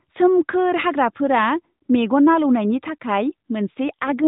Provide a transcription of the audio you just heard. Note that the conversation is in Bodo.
सोमखोर हाग्राफोरा मेगन आलौनायनि थाखाय मोनसे